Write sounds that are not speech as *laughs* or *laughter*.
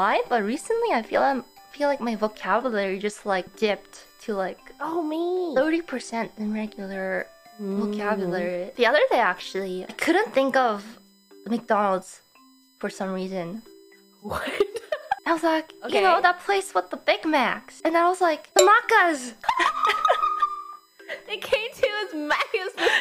why, but recently I feel I'm um, feel like my vocabulary just like dipped to like oh me 30% in regular mm. vocabulary. The other day actually, I couldn't think of McDonald's for some reason. What? *laughs* I was like, okay. you know, that place with the Big Macs. And I was like, the Maccas! *laughs* they came to as Maccas before